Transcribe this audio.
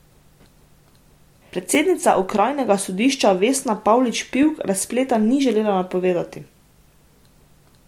Predsednica okrajnega sodišča Vesna Pavlič Pivk razpleta ni želela napovedovati.